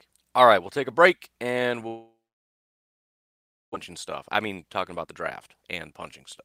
All right, we'll take a break and we'll punching stuff. I mean, talking about the draft and punching stuff.